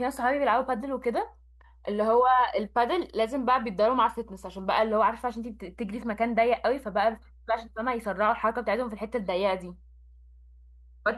ناس صحابي بيلعبوا بادل وكده اللي هو البادل لازم بقى بيتدربوا مع الفتنس عشان بقى اللي هو عارفه عشان انت بتجري في مكان ضيق قوي فبقى بقى عشان فاهمه يسرعوا الحركه بتاعتهم في الحته الضيقه دي